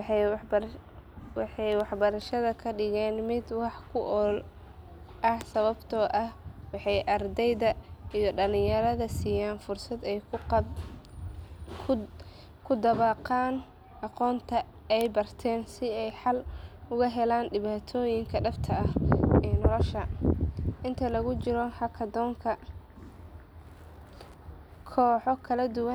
waxay waxbarashada ka dhigeen mid wax ku ool ah sababtoo ah waxay ardayda iyo dhalinyarada siiyaan fursad ay ku dabaqaan aqoonta ay barteen si ay xal ugu helaan dhibaatooyin dhabta ah ee nolosha. Inta lagu jiro hackathonka, kooxo kala duwan